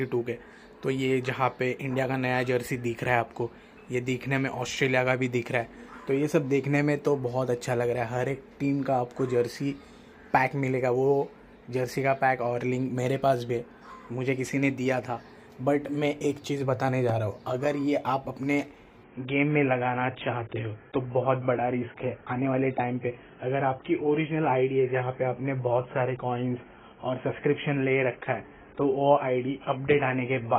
to के तो ये जहाँ पे इंडिया का नया जर्सी दिख रहा है आपको ये दिखने में ऑस्ट्रेलिया का भी दिख रहा है तो ये सब देखने में तो बहुत अच्छा लग रहा है हर एक टीम का आपको जर्सी पैक मिलेगा वो जर्सी का पैक और लिंक मेरे पास भी है मुझे किसी ने दिया था बट मैं एक चीज़ बताने जा रहा हूँ अगर ये आप अपने गेम में लगाना चाहते हो तो बहुत बड़ा रिस्क है आने वाले टाइम पे अगर आपकी ओरिजिनल आईडी है जहाँ पे आपने बहुत सारे कॉइन्स और सब्सक्रिप्शन ले रखा है तो वो आईडी अपडेट आने के